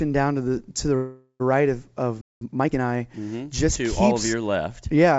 down to the to the right of, of Mike and I mm-hmm. just to keeps, all of your left. Yeah,